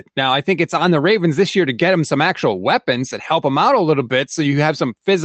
Now, I think it's on the Ravens this year to get him some actual weapons and help him out a little bit so you have some physical